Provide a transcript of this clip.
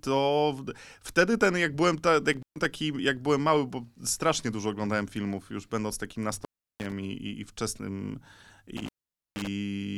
to wtedy ten, jak byłem, ta, jak taki, jak byłem mały, bo strasznie dużo oglądałem filmów, już będąc takim i, i, i wczesnym, i,